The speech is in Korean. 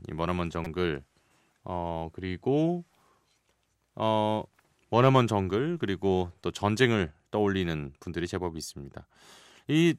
이 머나먼 정글 어, 그리고 어, 머나먼 정글 그리고 또 전쟁을 떠올리는 분들이 제법 있습니다. 이